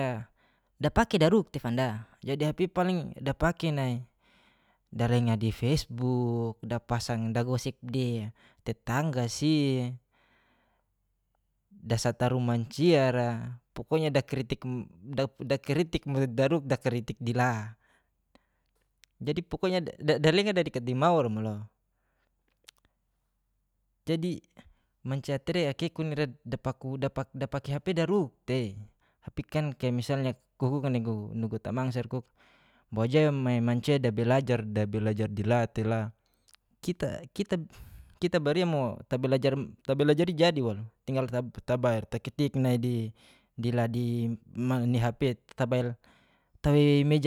kaya dapaki daruk tei te fanda jadi hp i paling dapaki nai dalenga di fesbuk, dapasang dagosip di tetangga si, dasataru mancia ra, pokonya dakritik dakritik daruk dakritik di la? Jadi, pokonya da dalenga dadikat dimau ra mo lo. jadi, mancia atare akekun ira dapaku dapake hp daruk tei hpkan ke' misalnya kuguk nainugu tamang sa ukuk bo jawa mamemancia dabelajar da belajar dila tela kita kita kita baria mo tabelajar tabelajar i jadi waluk. tinggal tabail taketik nai di dila di ni hp tabail tawei mejar